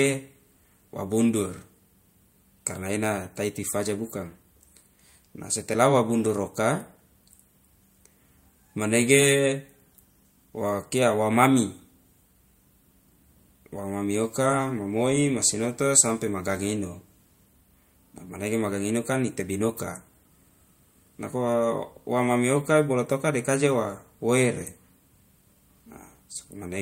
wa bundur karna ena taiti ifaja bukang na setela wa bundur oka manege wa kia wa mami wa mami oka mamoi ma sinoto sampe magange ino a manege magange ino kan itebinoka nako wo wamami oka bolotoka de kaje wa woere a sokomanege